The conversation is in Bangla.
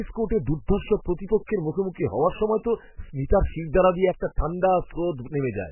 কোর্টে দুর্ধর্ষ প্রতিপক্ষের মুখোমুখি হওয়ার সময় তো স্মিতার শিরদাঁড়া দিয়ে একটা ঠাণ্ডা স্রোত নেমে যায়।